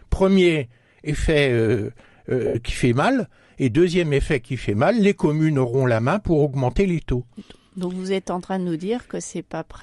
Premier effet euh, euh, qui fait mal, et deuxième effet qui fait mal, les communes auront la main pour augmenter les taux. Donc vous êtes en train de nous dire que c'est pas prêt